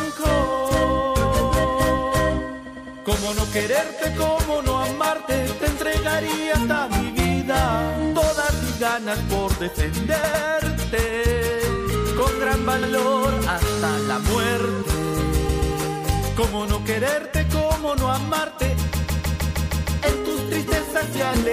blanco. Como no quererte, como no amarte, te entregaría hasta mi vida, todas mis ganas por defenderte con gran valor. Cómo no quererte, cómo no amarte En tus tristezas y